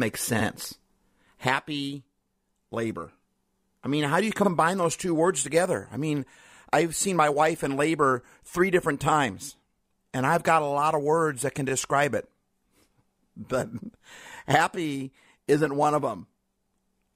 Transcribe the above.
make sense. Happy labor. I mean, how do you combine those two words together? I mean, I've seen my wife in labor three different times, and I've got a lot of words that can describe it. But happy isn't one of them